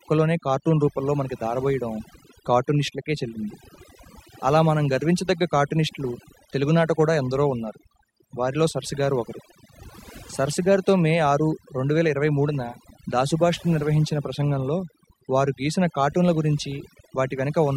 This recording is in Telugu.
చుక్కలోనే కార్టూన్ రూపంలో మనకి దారబోయడం కార్టూనిస్టులకే చెల్లింది అలా మనం గర్వించదగ్గ కార్టూనిస్టులు తెలుగునాట కూడా ఎందరో ఉన్నారు వారిలో సరసిగారు ఒకరు సరసిగారితో మే ఆరు రెండు వేల ఇరవై మూడున దాసుభాష్ నిర్వహించిన ప్రసంగంలో వారు గీసిన కార్టూన్ల గురించి వాటి వెనుక ఉన్న